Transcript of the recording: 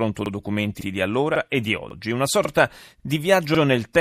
documenti di allora e di oggi, una sorta di viaggio nel